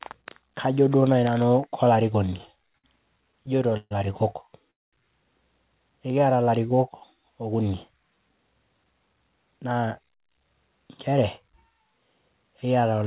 kajo duo nai nanu keloraikoni ajoito ilarikok . Ekiata ilarikok okuni naa nchere ekiata